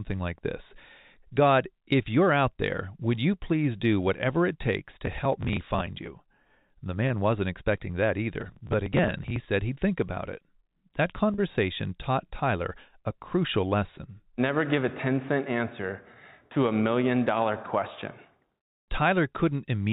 something like this God, if you're out there, would you please do whatever it takes to help me find you? The man wasn't expecting that either, but again, he said he'd think about it. That conversation taught Tyler a crucial lesson. Never give a 10 cent answer to a million dollar question. Tyler couldn't